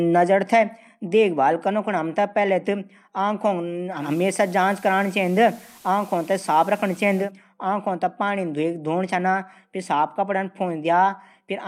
दृष्टि देखभाल कनू कने आखो की समय समय पर जांच कराण चैंद। और डाक्टर से परामर्श लींण चैंद। और धूप मा धूप चश्मा पैन चैंद ज्यां से